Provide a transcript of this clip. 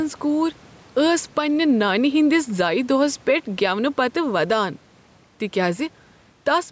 سٕنٛز کور ٲس پننہ نانہ ہنٛدس زایہ دوہس پیٹھ گیونہٕ پتہٕ ودان تکیاز تس